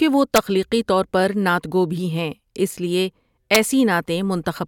وہ تخلیقی طور پر نعت گو بھی ہیں، اس لیے ایسی نعتیں منتخب